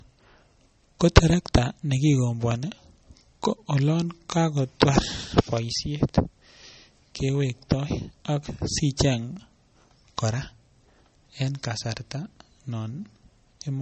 ko terekta nekikombwoni olon ko tar kewektoi asi icheng kora en kasarta non